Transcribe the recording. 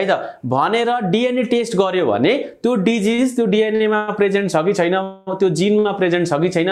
त भनेर DNA test गर्यो भने त्यो डिजिज त्यो डिएनएमा प्रेजेन्ट छ कि छैन त्यो जिनमा प्रेजेन्ट छ कि छैन